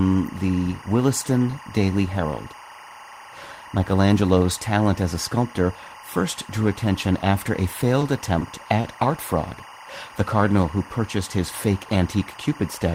the Williston Daily Herald. Michelangelo's talent as a sculptor first drew attention after a failed attempt at art fraud. The cardinal who purchased his fake antique Cupid statue